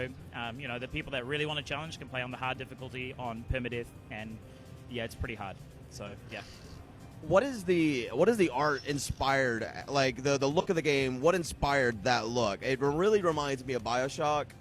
um, you know the people that really want to challenge can play on the hard difficulty on permadeath, and yeah, it's pretty hard. So yeah. What is the what is the art inspired like the the look of the game? What inspired that look? It really reminds me of Bioshock.